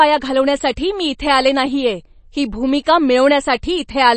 वाया घालवण्यासाठी मी इथे आले नाहीये! ही भूमिका मिळवण्यासाठी इथे आलेय